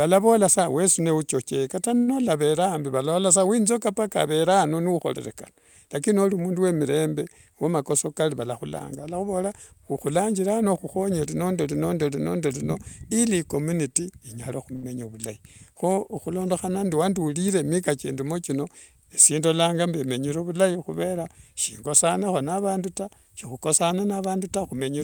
valavola sa wesi newe uchochee kata nolavere ambi valavola sa weinzoka mpaka avere ano nuuhorere kano,, lakini noori omundu wemirembe, wamakosa kari valahulanga, valahuvorera huhulanjire ano ohuhonye rino nde rino nde rino ili icommunity inyale ohumenya ovulayi, kho ohulondohana nde andiurire mika kya ndimo kino esye ndolanga mbu emenyere ovulayi ohuvera shingosaneho naavandu ta, shihukosaneho naavandu ta humenyere